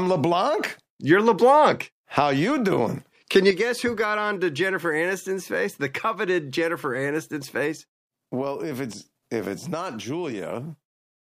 LeBlanc? You're LeBlanc. How you doing? Can you guess who got onto Jennifer Aniston's face? The coveted Jennifer Aniston's face? Well, if it's if it's not Julia,